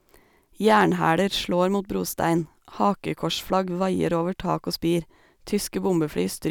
Jernhæler slår mot brostein , hakekorsflagg vaier over tak og spir, tyske bombefly